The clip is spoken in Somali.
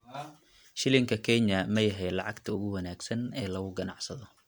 Shilinka Kenya ma yahay lacagta ugu wanaagsan ee lagu ganacsado?